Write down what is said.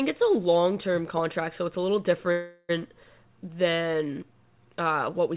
it's a long term contract, so it's a little different than uh, what we